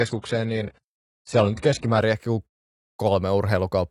kauppakeskukseen, niin siellä on nyt keskimäärin ehkä kolme urheilukauppaa,